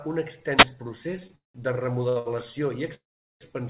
un extens procés de remodelació i expansió urbana.